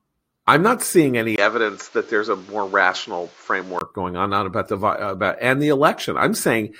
I'm not seeing any evidence that there's a more rational framework going on. Not about the about and the election. I'm saying